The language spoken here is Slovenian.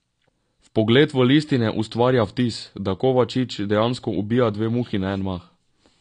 Vpogled v listine ustvarja vtis, da Kovačič dejansko ubija dve muhi na en mah.